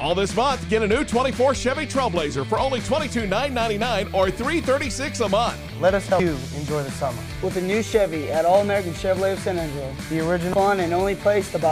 All this month, get a new 24 Chevy Trailblazer for only $22,999 or $336 a month. Let us help you enjoy the summer. With a new Chevy at All American Chevrolet of San Angelo, the original, fun, and only place to buy